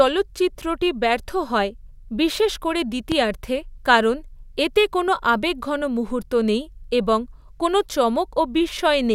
চলচ্চিত্রটি ব্যর্থ হয়, বিশেষ করে দ্বিতীয়ার্ধে, কারণ এতে কোনো আবেগঘন মুহূর্ত নেই এবং কোনও চমক ও বিস্ময়